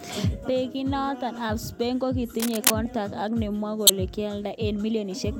Bekinnoto ab Spain kotindo kontact ab nemwoi kole kiolda eng milionisiek